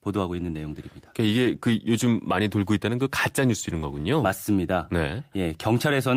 보도하고 있는 내용들입니다. 그러니까 이게 그 요즘 많이 돌고 있다는 그 가짜 뉴스 이런 거군요. 맞습니다. 네. 예, 경찰에서는